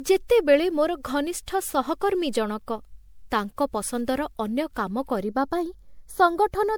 ଯେତେବେଳେ ମୋର ଘନିଷ୍ଠ ସହକର୍ମୀ ଜଣକ ତାଙ୍କ ପସନ୍ଦର ଅନ୍ୟ କାମ କରିବା ପାଇଁ ସଂଗଠନ